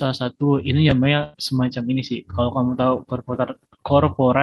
salah satu ini namanya semacam ini sih. Kalau kamu tahu corporate corporate